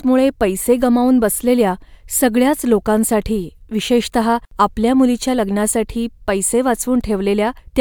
पैसे गमावून बसलेल्या सगळ्याच लोकांसाठी, विशेषत आपल्या मुलीच्या लग्नासाठी पैसे वाचवून ठेवलेल्या त्या